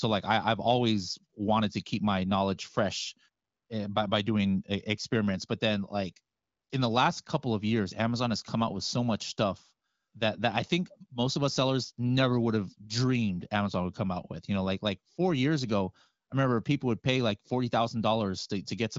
so like I, I've always wanted to keep my knowledge fresh eh, by, by doing eh, experiments. But then like in the last couple of years, Amazon has come out with so much stuff that that I think most of us sellers never would have dreamed Amazon would come out with. You know, like like four years ago, I remember people would pay like forty thousand dollars to to get